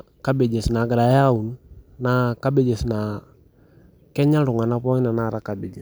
Kuna cabbages nagirai awun naa Kenya iltung'ana pookin tanakata